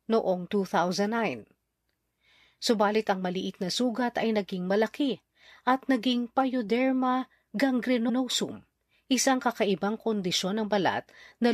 noong 2009. Subalit ang maliit na sugat ay naging malaki at naging pyoderma gangrenosum, isang kakaibang kondisyon ng balat na